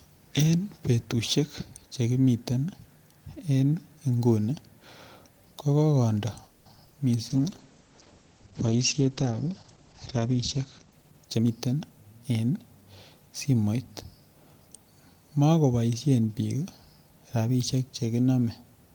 En betushek chekimiten en inguni ko kokondo missing boishetab rabishek chemiten en simoit motoboishen bik rabishek chekinome